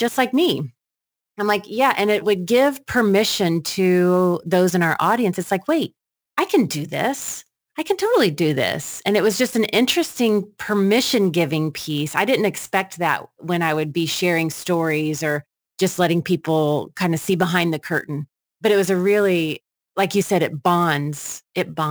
just like me." I'm like, "Yeah," and it would give permission to those in our audience. It's like, "Wait, I can do this. I can totally do this. And it was just an interesting permission giving piece. I didn't expect that when I would be sharing stories or just letting people kind of see behind the curtain. But it was a really, like you said, it bonds, it